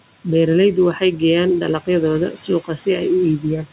Beeraleydu waxay geeyaan dalagyadooda suuqa si ay u iibgeeyaan.